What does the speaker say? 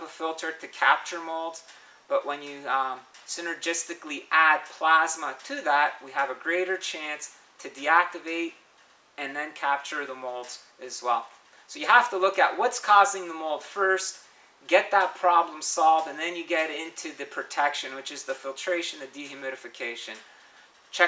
filter to capture molds. But when you um, synergistically add plasma to that, we have a greater chance to deactivate and then capture the molds as well. So you have to look at what's causing the mold first, get that problem solved, and then you get into the protection, which is the filtration, the dehumidification.